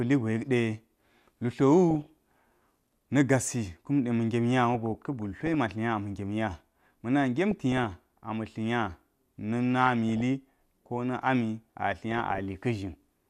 pa̱li go yek ɗe lu tlowo na̱ gasi kumɗe ma̱ ngem nya wu go ka̱ bultle ma tlinya ama̱ gigem nya, ma̱ na ngem ta̱ nya na̱ na mili ko na ami atlinya ali ka̱ ka̱ zhin